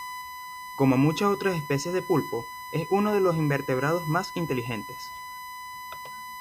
Como muchas otras especies de pulpo, es uno de los invertebrados más inteligentes.